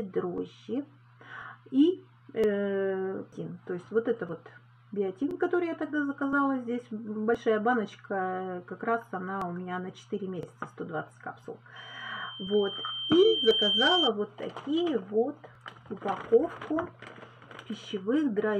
дрожжи и э, то есть вот это вот биотин, который я тогда заказала. Здесь большая баночка, как раз она у меня на 4 месяца, 120 капсул. Вот. И заказала вот такие вот упаковку пищевых